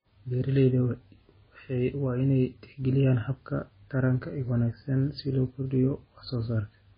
Beeralayda waa in ay tixgeliyaan hababka taranka ee wanaagsan si loo kordhiyo wax soo saarka.